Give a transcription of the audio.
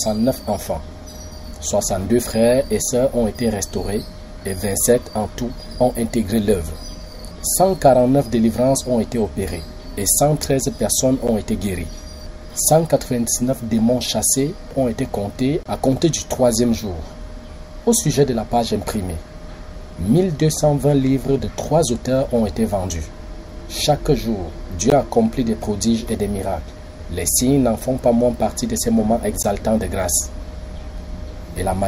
enfants. 62 frères et sœurs ont été restaurés et 27 en tout ont intégré l'œuvre. 149 délivrances ont été opérées et 113 personnes ont été guéries. 199 démons chassés ont été comptés à compter du troisième jour. Au sujet de la page imprimée, 1220 livres de trois auteurs ont été vendus. Chaque jour, Dieu accomplit des prodiges et des miracles. Les signes n'en font pas moins partie de ces moments exaltants de grâce. Et la